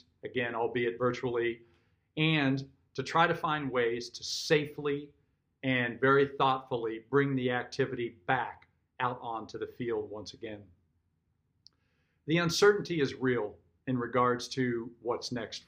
again, albeit virtually, and to try to find ways to safely and very thoughtfully bring the activity back out onto the field once again. The uncertainty is real in regards to what's next